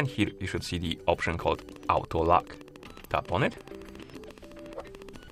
And here you should see the option called auto lock. Tap on it.